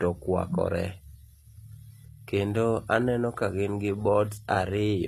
tokwakore. Kendo aneno ka gin gi boards ariyo